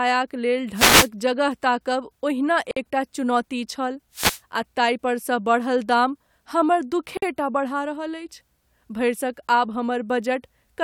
किरायाक लेल ढङ्गक जगह ताकब ओहिना एकटा चुनौती छल आ ताहिपरसँ बढ़ल दाम हमर दुखे टा बढ़ा रहल अछि। भरिसक आब हमर बजट